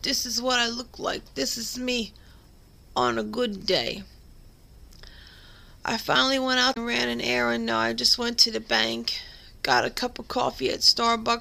This is what I look like. This is me on a good day. I finally went out and ran an errand. No, I just went to the bank, got a cup of coffee at Starbucks,